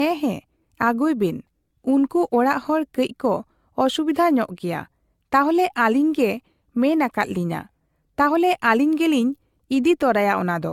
ᱦᱮᱸ ᱦᱮᱸ ᱟᱹᱜᱩᱭ ᱵᱮᱱ᱾ ᱩᱱᱠᱩ ᱚᱲᱟᱜ ᱦᱚᱲ ᱠᱟᱹᱡ ᱠᱚ ᱚᱥᱩᱵᱤᱫᱟ ᱧᱚᱜ ᱜᱮᱭᱟ, ᱛᱟᱦᱞᱮ ᱟᱹᱞᱤᱧ ᱜᱮ ᱢᱮᱱ ᱟᱠᱟᱫ ᱞᱤᱧᱟᱹ ᱾ ᱛᱟᱦᱞᱮ ᱟᱹᱞᱤᱧ ᱜᱮᱞᱤᱧ ᱤᱫᱤ ᱛᱚᱨᱟᱭᱟ ᱚᱱᱟ ᱫᱚ᱾